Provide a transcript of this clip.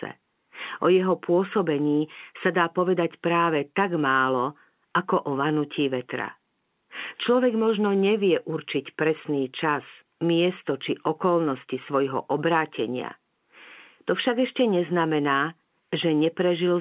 O jeho pôsobení sa dá povedať práve tak málo, ako o vanutí vetra. Človek možno nevie určiť presný čas, miesto či okolnosti svojho obrátenia. To však ešte neznamená, že neprežil